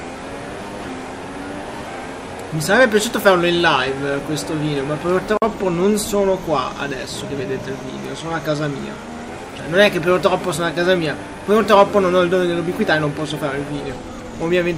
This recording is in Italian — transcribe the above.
Mi sarebbe piaciuto farlo in live questo video, ma purtroppo non sono qua adesso che vedete il video, sono a casa mia. Cioè, non è che purtroppo sono a casa mia, purtroppo non ho il dono dell'ubiquità e non posso fare il video. Ovviamente